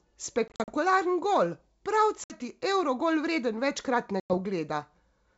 Spektakularen gol, pravcati evrogol vreden večkratnega ogleda!